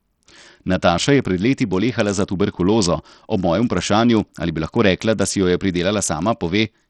Nataša je pred leti bolehala za tuberkulozo, ob mojem vprašanju, ali bi lahko rekla, da si jo je pridelala sama, pove: